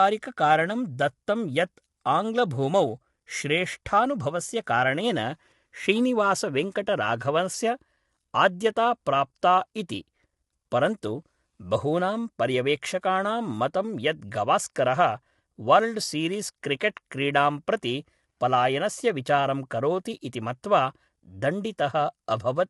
आधिकारिककारणं दत्तं यत् आङ्ग्लभूमौ श्रेष्ठानुभवस्य कारणेन श्रीनिवास वेङ्कटराघवनस्य आद्यता प्राप्ता इति, परन्तु बहूनां पर्यवेक्षकाणां मतं यत् गवास्करः, वर्ल्ड् सीरीस् क्रिकेट् क्रीडां प्रति पलायनस्य विचारं करोति इति मत्वा दण्डितः अभवत्